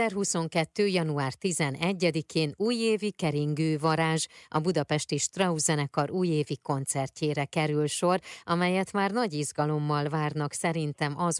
2022. január 11-én újévi keringő varázs a budapesti Strauss zenekar újévi koncertjére kerül sor, amelyet már nagy izgalommal várnak szerintem azok,